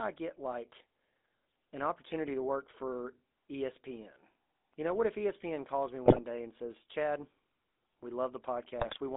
I get like an opportunity to work for ESPN? You know, what if ESPN calls me one day and says, Chad, we love the podcast. We